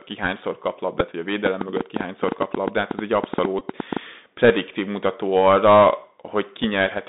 kihányszor kap labdát, vagy a védelem mögött kihányszor kap labdát, ez egy abszolút prediktív mutató arra, hogy ki nyerheti